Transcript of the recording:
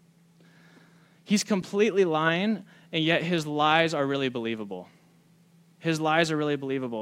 He's completely lying, and yet his lies are really believable his lies are really believable.